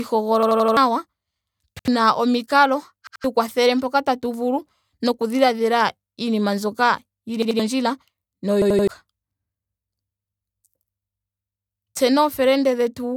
ihogolola nawa. tuna omikalo. hatu kwathele mpka tatu vulu. noku dhiladhila iinima mbyoka yili mondjila noyuuka. Tse noofelende dhetu